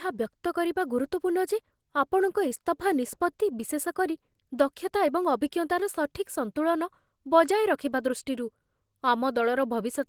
ଏହା ବ୍ୟକ୍ତ କରିବା ଗୁରୁତ୍ୱପୂର୍ଣ୍ଣ ଯେ ଆପଣଙ୍କ ଇସ୍ତଫା ନିଷ୍ପତ୍ତି, ବିଶେଷ କରି ଦକ୍ଷତା ଏବଂ ଅଭିଜ୍ଞତାର ସଠିକ୍ ସନ୍ତୁଳନ ବଜାୟ ରଖିବା ଦୃଷ୍ଟିରୁ, ଆମ ଦଳର ଭବିଷ୍ୟତ